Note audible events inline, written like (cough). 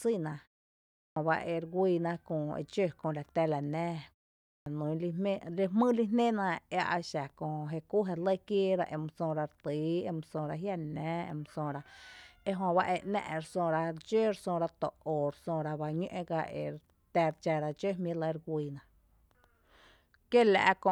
dsína jöba ere guyyna köö e dxǿ köö ela tⱥla nⱥⱥ nún lí (hesitation) elanún lí jmýli jnéna eaexa köö jé kúu’ jé lɇ kieera emy söra re týy emi söra jiala nⱥⱥ (noise) emisöra ejöba e ‘ná’ ere söra dxǿ resöra to ó resöra bá ñǿ’ gá re ta re dxara dxǿ e jmíi’ re guyyna, kiela’ kö’